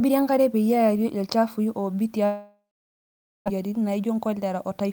enkare petie eari ilchafui oobik moyiaritin naijio kolera